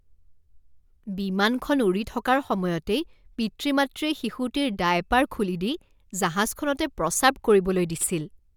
বিমানখন উৰি থকাৰ সময়তেই পিতৃ মাতৃয়ে শিশুটিৰ ডায়েপাৰ খুলি দি জাহাজখনতে প্ৰস্ৰাৱ কৰিবলৈ দিছিল